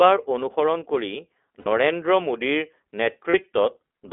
এইবাৰ অনুসৰণ কৰি নৰেন্দ্ৰ মোদীৰ নেতৃত্বত